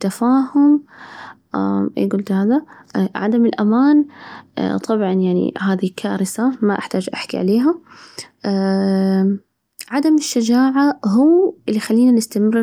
التفاهم قلت هذا، عدم الأمان طبعا يعني هذي كارثة ما أحتاج أحكي عليها، عدم الشجاعة هو اللي يخلينا نستمر